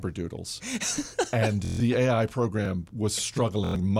labradoodles. and the AI program was struggling